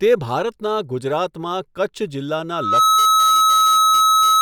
તે ભારતનાં ગુજરાતમાં કચ્છ જિલ્લાનાં લખપત તાલુકામાં સ્થિત છે.